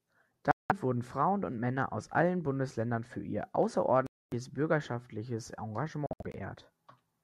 Damit wurden Frauen und Männer aus allen Bundesländern für ihr „außerordentliches bürgerschaftliches Engagement“ geehrt.